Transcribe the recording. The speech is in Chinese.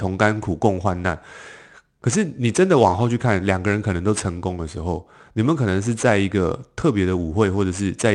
同甘苦共患难。可是你真的往后去看，两个人可能都成功的时候，你们可能是在一个特别的舞会，或者是在